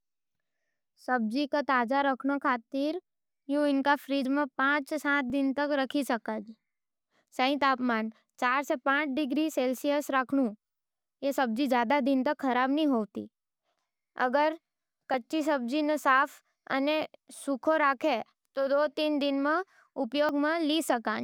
सब्जी ने ताजा राखण खातर, थूं इनका फ्रिज में पाँच से सात दिन तक रख सकेज। सही तापमान चार से पाँच डिग्री सेल्सियस राखण से सब्जी ज्यादा दिन तक खराब न होवे। अगर थूं कच्ची सब्जी ने साफ अने सूखा राखे, तो दो से तीन दिन में उपयोग में ली संकंज।